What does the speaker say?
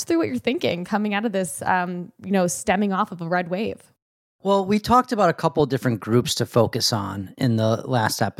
through what you're thinking coming out of this, um, you know, stemming off of a red wave. Well, we talked about a couple different groups to focus on in the last